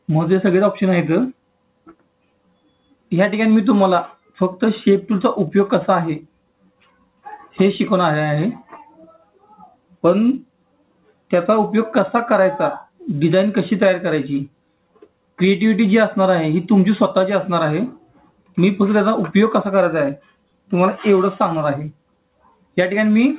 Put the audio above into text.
म्हणजे सगळेच ऑप्शन आहेत ह्या ठिकाणी मी तुम्हाला फक्त शेप टूलचा उपयोग कसा आहे हे शिकवणार आहे पण त्याचा उपयोग कसा करायचा डिझाईन कशी तयार करायची क्रिएटिव्हिटी जी असणार आहे ही तुमची स्वतःची असणार आहे मी फक्त त्याचा उपयोग कसा करायचा आहे तुम्हाला एवढंच सांगणार आहे या ठिकाणी मी